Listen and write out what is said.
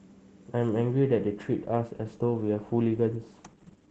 I'm angry that they treat us as though we are hooligans